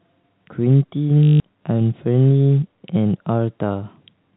Quintin Anfernee and Arta